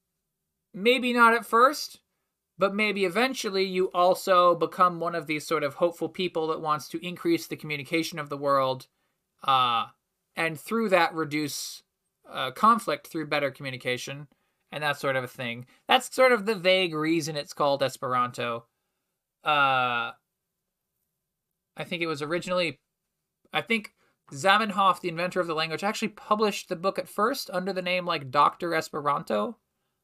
maybe not at first, but maybe eventually you also become one of these sort of hopeful people that wants to increase the communication of the world uh, and through that reduce uh, conflict through better communication and that sort of a thing that's sort of the vague reason it's called esperanto uh, i think it was originally i think zamenhof the inventor of the language actually published the book at first under the name like dr esperanto